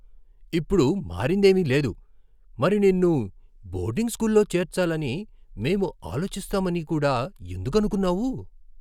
ఇప్పుడు మారిందేమీ లేదు, మరి నిన్ను బోర్డింగ్ స్కూల్లో చేర్చాలని మేం ఆలోచిస్తామని కూడా ఎందుకు అనుకున్నావు?